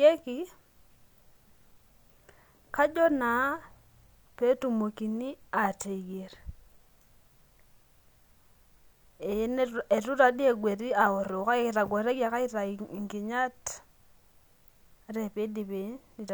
kajo naa petumokini ateyier. Eitu tadi egueti aor kake ketaguataki ake aitayu inkinyat, ore pidipi